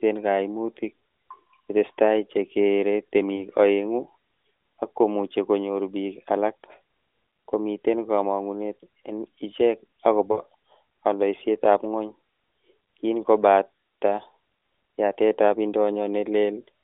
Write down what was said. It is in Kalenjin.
koimitik chetesetai che keere temik oengu ak komuche konyoru bik alak, komiten komongunet en ichek agobo oldoisietab ngwony, kin kobata yatet ab indonyo ne leel